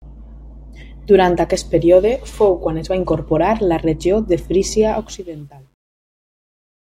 Durant aquest període fou quan es va incorporar la regió de Frísia Occidental.